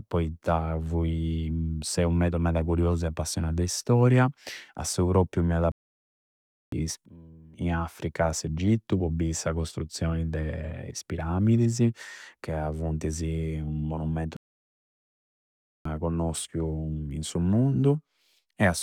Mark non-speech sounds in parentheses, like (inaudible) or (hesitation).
Poitta fui, se meda meda curiosu e appassionau de istoria. A su propriu m'iada a (hesitation) in Africa, s'Eggittu, po bi sa costruzioi de is piramidisi ca funtisi u monumentu connosciu in su mundu. E a su